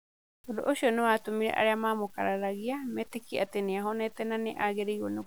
Ũndũ ũcio nĩ watũmire arĩa maamũkararagia metĩkie atĩ nĩ nĩahonete na nĩ aagĩrĩirwo nĩ